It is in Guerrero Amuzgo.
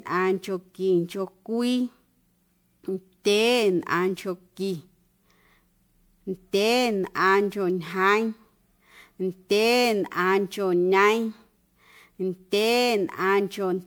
ndyeenꞌaaⁿnchonquincho cwii, ndyeenꞌaaⁿnchonqui, ndyeenꞌaaⁿncho ñjeeⁿ, ndyeenꞌaaⁿncho ñeeⁿ, ndyeenꞌaaⁿncho